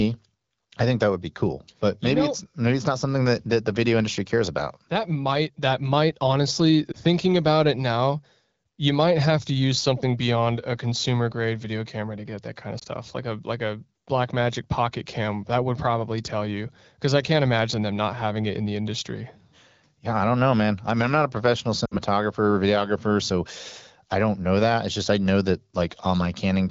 I think that would be cool, but maybe you know, it's maybe it's not something that, that the video industry cares about. That might that might honestly thinking about it now, you might have to use something beyond a consumer grade video camera to get that kind of stuff, like a like a Blackmagic Pocket Cam. That would probably tell you because I can't imagine them not having it in the industry. Yeah, I don't know, man. I mean, I'm not a professional cinematographer or videographer, so I don't know that. It's just I know that like on my Canon